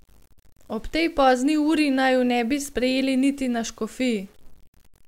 Ob tej pozni uri naju ne bi sprejeli niti na škofiji.